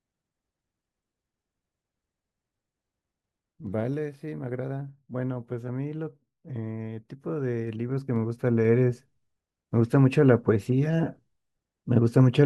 Vale, sí, me agrada. Bueno, pues a mí lo eh, tipo de libros que me gusta leer es, me gusta mucho la poesía, me gusta mucho